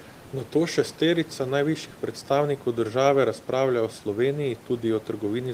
Nato šesterica najvišjih predstavnikov države razpravlja o Sloveniji, tudi o trgovini